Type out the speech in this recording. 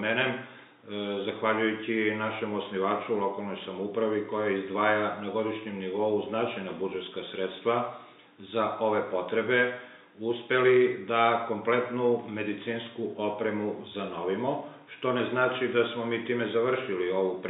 spomenem, eh, zahvaljujući našem osnivaču lokalnoj samoupravi koja izdvaja na godišnjem nivou značajna budžetska sredstva za ove potrebe, uspeli da kompletnu medicinsku opremu zanovimo što ne znači da smo mi time završili ovu